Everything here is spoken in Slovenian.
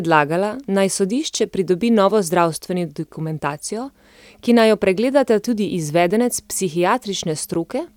predlagala, naj sodišče pridobi novo zdravstveno dokumentacijo, ki naj jo pregledata tudi izvedenec psihiatrične stroke